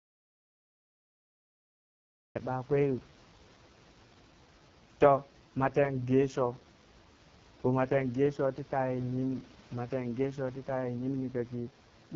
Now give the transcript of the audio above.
ɓakwee yo to Mateen geeshoo ɓo Mateen geshoo ti taaye nyin mateen gesho ti taye nyinmi kakii ɓwe